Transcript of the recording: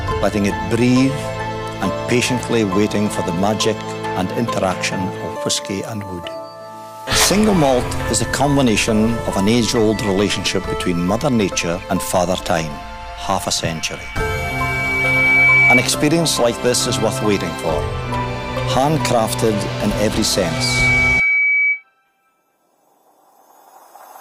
letting it breathe and patiently waiting for the magic and interaction of whisky and wood. Single malt is a combination of an age-old relationship between Mother Nature and Father Time, half a century. An experience like this is worth waiting for, handcrafted in every sense.